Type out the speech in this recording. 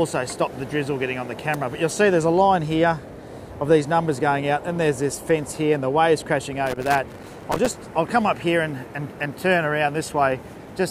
also stop the drizzle getting on the camera. But you'll see there's a line here of these numbers going out and there's this fence here and the waves crashing over that. I'll just, I'll come up here and, and, and turn around this way just